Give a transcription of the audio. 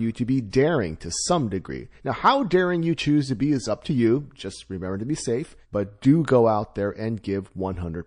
you to be daring to some degree. Now, how daring you choose to be is up to you. Just remember to be safe, but do go out there and give